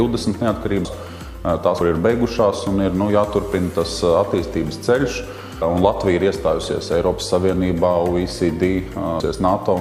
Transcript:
20 neatkarības tās kur ir beigušās un ir nu, jāturpina tas attīstības ceļš un Latvija ir iestājusies Eiropas Savienībā, OECD, eh, pievienojusies NATO